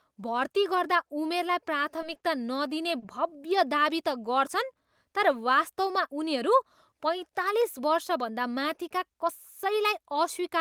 भर्ती गर्दा उमेरलाई प्राथमिकता नदिने भव्य दावी त गर्छन् तर वास्तवमा उनीहरू पैँतालिस वर्षभन्दा माथिका कसैलाई अस्वीकार